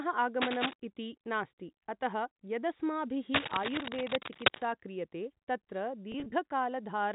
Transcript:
आगमनं इति नास्ति अतः यदस्माभिः आयुर्वेद चिकित्सा क्रियते तत्र दीर्घकालधारकत्वं